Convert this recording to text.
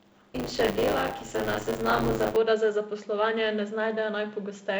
In še dela, ki se na seznamu zavoda za zaposlovanje ne znajdejo najpogosteje?